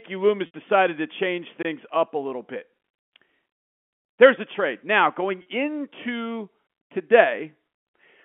Mickey Loomis decided to change things up a little bit. There's a trade. Now, going into today,